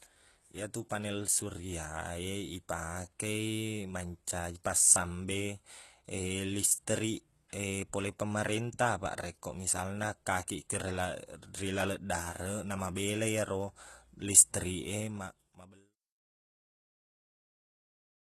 Iyatu panel surya e, ipake i mancaji passambe listrik e pole pamarenta. Apaq, rekko misalna kaki kerele- ri laleng dareq na mabele iyaro listrik e, maq- mabelloq i tu panel surya ipake.